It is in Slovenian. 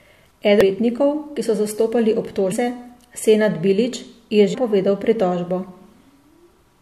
Eden odvetnikov, ki so zastopali obtožence, Senad Bilić, je napovedal pritožbo.